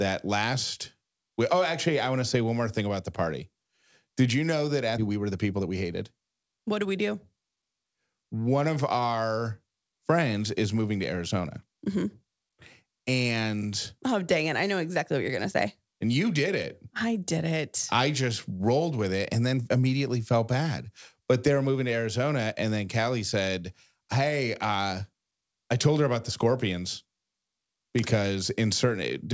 that last. We, oh, actually, I want to say one more thing about the party. Did you know that at we were the people that we hated? What do we do? One of our friends is moving to Arizona. Mm-hmm. And oh, dang it. I know exactly what you're going to say. And you did it. I did it. I just rolled with it and then immediately felt bad. But they were moving to Arizona. And then Callie said, Hey, uh, I told her about the scorpions because, in certain,